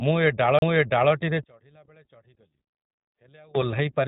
ମୁଁ ଏ ଡାଳଟିରେ ଚଢ଼ିଲାବେଳେ ଚଢ଼ିଗଲି, ହେଲେ ଆଉ ଓହ୍ଲାଇ